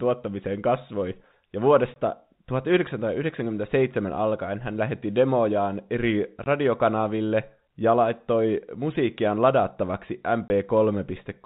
tuottamiseen kasvoi, ja vuodesta 1997 alkaen hän lähetti demojaan eri radiokanaville ja laittoi musiikkiaan ladattavaksi mp3.com-sivustolle.